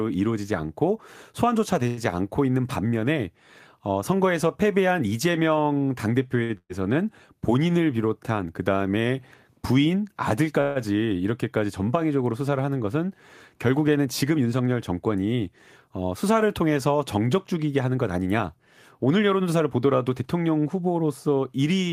이루어지지 않고 소환조차 되지 않고 있는 반면에 어, 선거에서 패배한 이재명 당대표에 대해서는 본인을 비롯한 그 다음에 부인, 아들까지 이렇게까지 전방위적으로 수사를 하는 것은 결국에는 지금 윤석열 정권이 어, 수사를 통해서 정적 죽이게 하는 것 아니냐. 오늘 여론조사를 보더라도 대통령 후보로서 1위